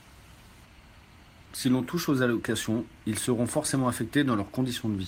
Si l’on touche aux allocations, ils seront forcément affectés dans leurs conditions de vie